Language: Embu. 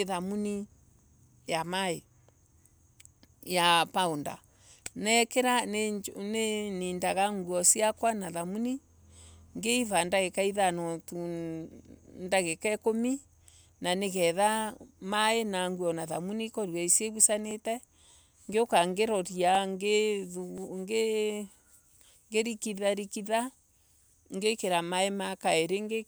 thamuni ya mai Ya powder Nikera nindiga nguo siaka na thamuni. Naiiva ithano to ikumi. Na nigetha mai na nguo na thamuni ikorwe igusanite. Ngirikitha ngikira mai